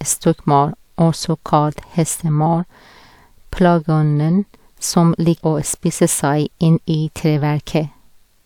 stokkmaur, også kalt hestemaur, plageånden som å spise seg inn i treverket?